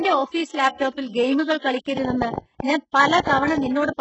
എന്‍റെ ഓഫീസ് ലാപ് ടോപ്പിൽ ഗെയിമുകൾ കളിക്കരുതെന്ന് ഞാൻ പല തവണ നിന്നോട്